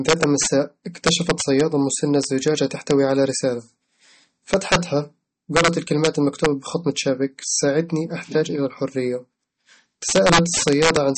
ذات مساء، اكتشفت صيادة مسنة زجاجة تحتوي على رسالة. فتحتها، وقرأت الكلمات المكتوبة بخط متشابك: "ساعدني، أحتاج إلى الحرية" تساءلت الصيادة عن